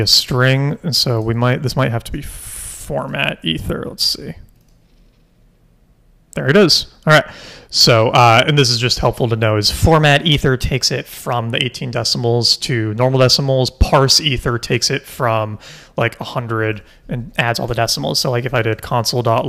a string, and so we might this might have to be format ether. Let's see. There it is. All right. So, uh, and this is just helpful to know is format ether takes it from the 18 decimals to normal decimals. Parse ether takes it from like 100 and adds all the decimals. So like if I did console.log